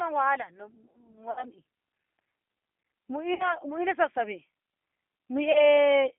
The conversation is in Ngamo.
wahala nom- waram'i mu- mu ina sassaɓe,